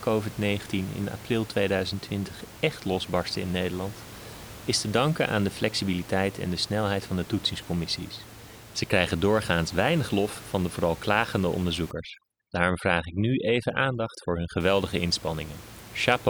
COVID-19 in april 2020 echt losbarstte in Nederland, is te danken aan de flexibiliteit en de snelheid van de toetsingscommissies, ze krijgen doorgaans weinig lof van de vooral klagende onderzoekers. Daarom vraag ik nu even aandacht voor hun geweldige inspanningen. Chapeau.